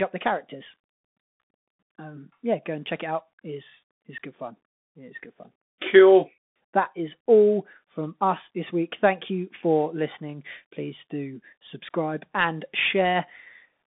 up the characters. Um, yeah, go and check it out. is is good fun. It is good fun. Cool. That is all from us this week. Thank you for listening. Please do subscribe and share.